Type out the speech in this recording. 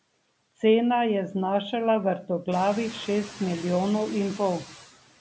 Cena je znašala vrtoglavih šest milijonov in pol.